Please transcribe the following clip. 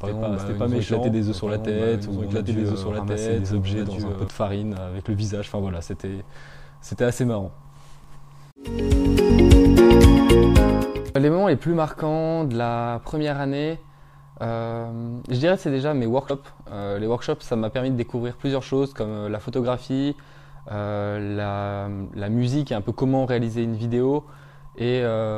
C'était pas, pas méchant, mais par exemple, bah, ils nous ont éclaté des œufs sur la tête, ou on a dû euh, ramasser des objets dans un pot de farine avec le visage. Enfin, voilà, c'était assez marrant les moments les plus marquants de la première année, euh, je dirais que c'est déjà mes workshops. Euh, les workshops, ça m'a permis de découvrir plusieurs choses comme euh, la photographie, la, musique et un peu comment réaliser une vidéo, et